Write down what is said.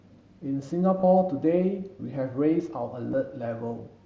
in Singapore today we have raised our alert level